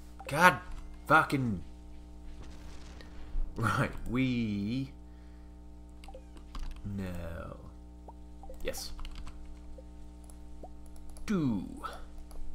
God fucking. Right, we. No. Yes. Do.